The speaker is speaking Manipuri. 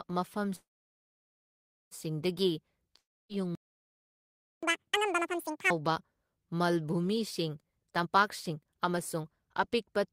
ꯃꯐꯝꯁꯤꯡꯗꯒꯤ ꯌꯨꯡꯕ ꯑꯉꯝꯕ ꯃꯐꯝꯁꯤꯡ ꯐꯥꯎꯕ, ꯃꯜꯚꯨꯃꯤꯁꯤꯡ, ꯇꯝꯄꯥꯛꯁꯤꯡ ꯑꯃꯁꯨꯡ ꯑꯄꯤꯛꯄ